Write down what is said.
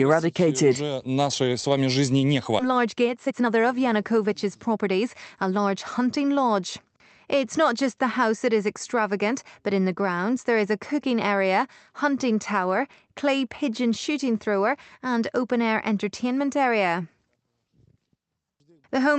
eradicated. large gates, it's another of Yanukovych's properties, a large hunting lodge. It's not just the house that is extravagant, but in the grounds there is a cooking area, hunting tower, clay pigeon shooting thrower, and open air entertainment area. The home